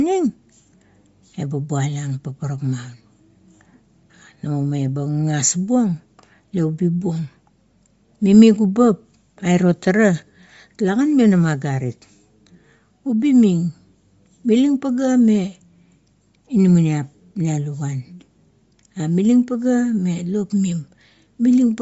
babualang paparak maun. Io meba gagas buong ga ubi buong. Mimi kubap ai iro, talagan maionama agarit ubiming, miling pagea me inamaiap na luvan, miling pagea me lop mim, miling